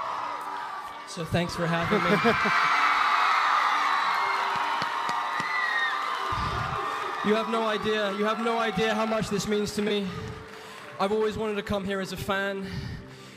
So thanks for having me. you have no idea, you have no idea how much this means to me. I've always wanted to come here as a fan,